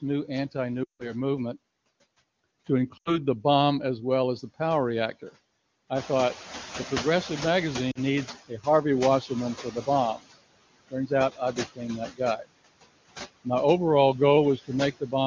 new anti nuclear movement to include the bomb as well as the power reactor? I thought, the Progressive magazine needs a Harvey Wasserman for the bomb. Turns out I became that guy. My overall goal was to make the bomb